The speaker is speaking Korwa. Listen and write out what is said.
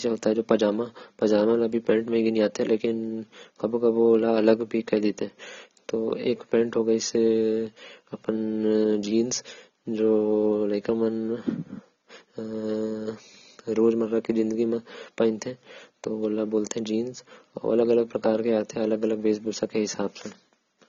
साथ लोग मन पायजामा भी पहिनथे।